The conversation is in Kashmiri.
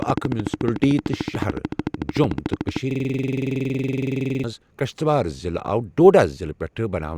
اَکھ مُنسِپَلٹی تہٕ شَہَر جۆم تہٕ کٔشیٖر منٛز کَشٹٕوار ضِلعہٕ آو ڈوڈا ضِلعہٕ پؠٹھٕ بَناونہٕ